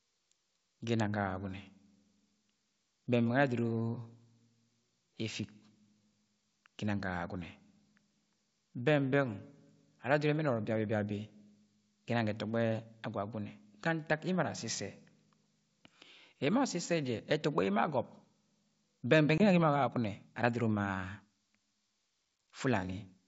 ginang ga Agwagune. bẹng–bẹng ara adoro Efik ginang ga Agwagune bẹng–bẹng ara adoro ẹmẹn ọrọk biabi ginang ga etogbo Agwagune ga ntak emo ara assẹ issẹ. emo assẹ issẹ jẹ etogbọ yẹ emo agọb bẹng–bẹng emo ginang ga imi Agwagune ara adoro ma fulani.